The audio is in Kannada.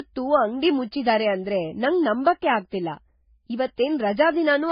ಇವತ್ತು ಅಂಗ್ಡಿ ಮುಚ್ಚಿದಾರೆ ಅಂದ್ರೆ ನಂಗ್ ನಂಬಕ್ಕೇ ಅಗ್ತಿಲ್ಲ! ಇವತ್ತೇನ್ ರಜಾದಿನನೂ